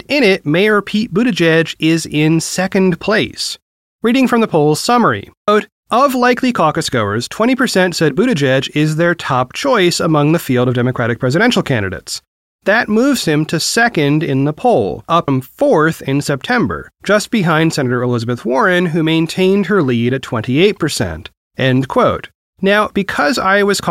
in it, Mayor Pete Buttigieg is in second place. Reading from the poll's summary, quote, of likely caucus goers, 20% said Buttigieg is their top choice among the field of Democratic presidential candidates. That moves him to second in the poll, up from fourth in September, just behind Senator Elizabeth Warren, who maintained her lead at 28%. End quote. Now, because Iowa's